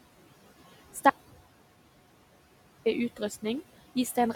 Stemmenes utrustning gis det en